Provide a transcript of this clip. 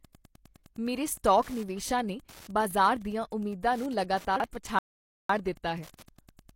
ਮੇਰੇ ਸਟਾਕ ਨਿਵੇਸ਼ਾਂ ਨੇ ਬਾਜ਼ਾਰ ਦੀਆਂ ਉਮੀਦਾਂ ਨੂੰ ਲਗਾਤਾਰ ਪਛਾੜ ਦਿੱਤਾ ਹੈ।